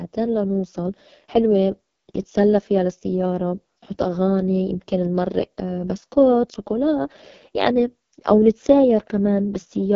ساعتين لا نوصل حلوة يتسلّى فيا للسيّارة بتحط أغاني يمكن نمرّئ بسكوت شوكولا يعني أو نتساير كمان بالسيّارة